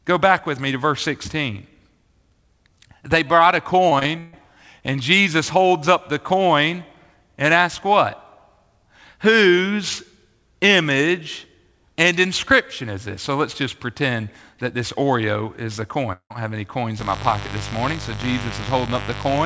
Go back with me to verse 16. They brought a coin, and Jesus holds up the coin and asks what? Whose image and inscription is this. So let's just pretend that this Oreo is the coin. don't have any coins in my pocket this morning, so Jesus is holding up the coin